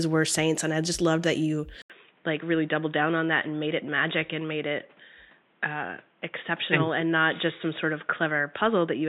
were saints. And I just loved that you, like, really doubled down on that and made it magic and made it uh, exceptional and, and not just some sort of clever puzzle that you